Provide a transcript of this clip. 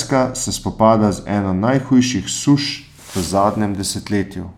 Tajska se spopada z eno najhujših suš v zadnjem desetletju.